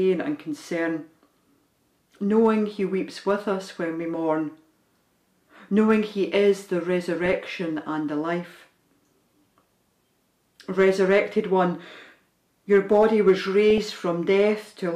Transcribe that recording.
pain and concern, knowing he weeps with us when we mourn, knowing he is the resurrection and the life. Resurrected one, your body was raised from death to